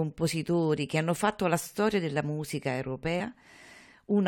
compositori che hanno fatto la storia della musica europea un